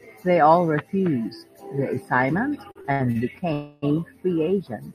They all refused the assignment and became free agents.